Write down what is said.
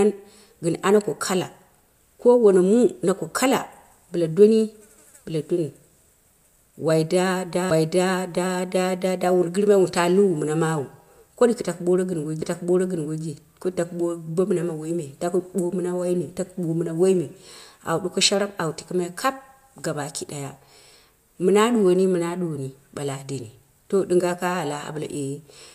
gɨn ana ko lala ko wane mu nako kala, bɨla doni bɨla gɨre, wai da da da da, walu gɨr mai, wun ta wnu mɨna mawu, koli takɨ boro gɨn woije, koɗi takɨ ɓo bo mɨ ma ma waina koɗi takɨ ɓo mɨna waine, au ɗuko sharap au tikɨm ai kap, gaba ki ɗaya, mɨna a duwoni mina a ɗuwoni, ɓala a deni, to ɗɨnga ka ala, aɓala e